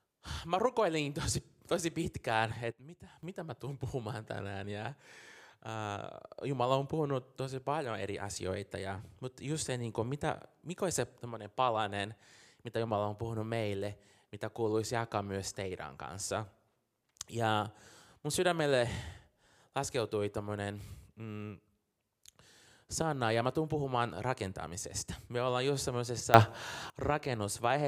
mä rukoilin tosi tosi pitkään, että mitä, mitä mä tuun puhumaan tänään. Ja, Uh, Jumala on puhunut tosi paljon eri asioita, ja, mutta just se, niin kuin, mitä, mikä on se palanen, mitä Jumala on puhunut meille, mitä kuuluisi jakaa myös teidän kanssa. Ja mun sydämelle laskeutui tämmöinen mm, sana, ja mä tuun puhumaan rakentamisesta. Me ollaan just semmoisessa rakennusvaiheessa